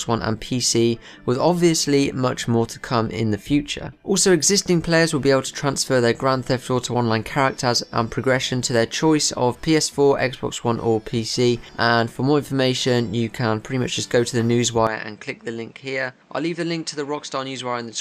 One and PC with obviously much more to come in the future. Also existing players will be able to transfer their Grand Theft Auto Online characters and progression to their choice of PS4, Xbox One or PC and for more information you can pretty much just go to the newswire and click the link here. I'll leave the link to the Rockstar newswire in the